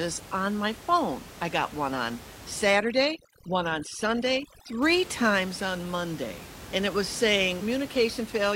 on my phone. I got one on Saturday, one on Sunday, three times on Monday. And it was saying communication failure,